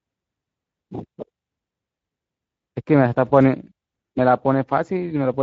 Es que me la está pone, me la pone fácil, me la